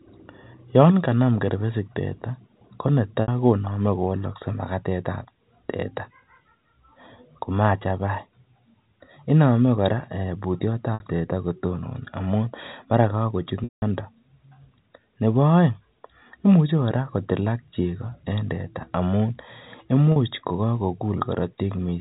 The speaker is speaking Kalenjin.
Yon kanam kerpesik teta ko netai koname kowalakse magatetab teta, ko machapai. Iname kora putyotab teta kotononi amun mara kagochut miondo. Nebo aeng, imuche kora kotilak chego en teta amun imuch kogagogul korotik